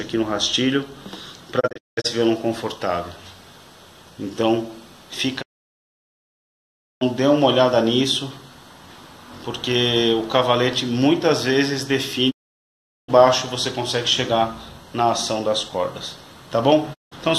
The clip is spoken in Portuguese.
aqui no rastilho para deixar esse violão confortável. Então fica dê uma olhada nisso, porque o cavalete muitas vezes define baixo você consegue chegar na ação das cordas, tá bom? Então